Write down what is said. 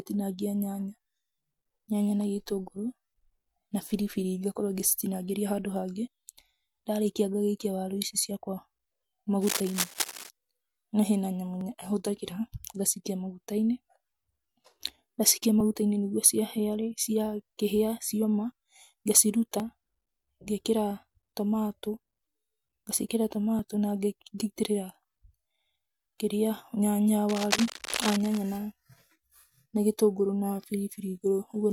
ngĩtinangia nyanya, na gĩtũngũrũ na biribiri ngakorwo ngĩcitinangĩria handũ hangĩ, ndarĩkia ngagĩikia waru ici ciakwa magutaiinĩ, na hena nyamũ ahũthagĩra, ngacikia magutaiinĩ, ndacikia nĩguo ciahĩa, cioma ngaciruta ngekĩra tomato na ngaitĩrĩra kĩrĩa, nyanya na gĩtũngũrũ na biribiri igũrũ, ũguo